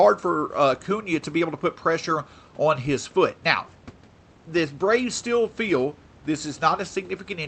hard for uh, Cunha to be able to put pressure on his foot. Now, this Braves still feel this is not a significant